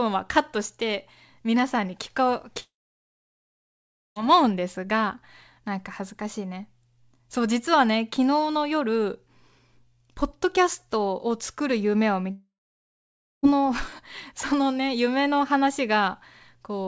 分はカットして皆さんに聞思うんですがなんか恥ずかしいねそう実はね昨日の夜ポッドキャストを作る夢を見の そのね夢の話がこ